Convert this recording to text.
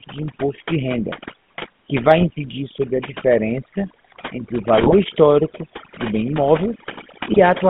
de imposto de renda, que vai incidir sobre a diferença entre o valor histórico do bem imóvel e a